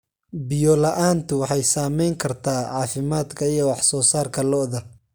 Biyo la'aantu waxay saamayn kartaa caafimaadka iyo wax soo saarka lo'da.